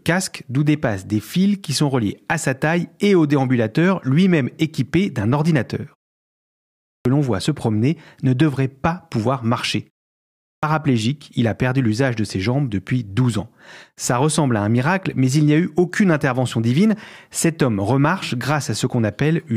casque d'où dépassent des fils qui sont reliés à sa taille et au déambulateur, lui-même équipé d'un ordinateur. l'on voit se promener ne devrait pas pouvoir marcher. paraplégique, il a perdu l'usage de ses jambes depuis 12 ans. Ça ressemble à un miracle, mais il n'y a eu aucune intervention divine. Cet homme remarche grâce à ce qu'on appelle